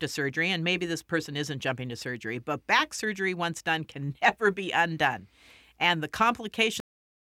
to surgery, and maybe this person isn't jumping to surgery, but back surgery, once done, can never be undone. And the complications see